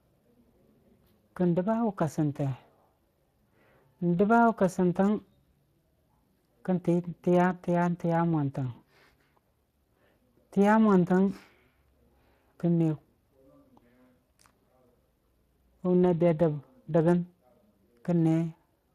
kən dəbawʊ kasəntəng, n'dəbawʊ kasəntang, kən ti- tiya, tiya. tiya mwantəng, tiya mwantəng kən ne ko wuna be dəb dəgən, kən ne